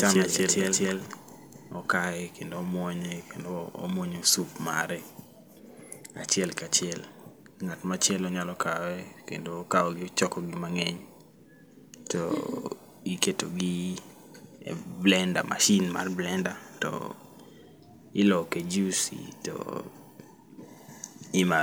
ochame achielm kachiel, okaye kendo omuonye kendo omuonyo sup mare achiel kachiel. Ng'at machielo nyalo kawe kendo okawogi ochokogi mang'eny to iketogi e blender, machine mar blender to iloke juisi to imadhe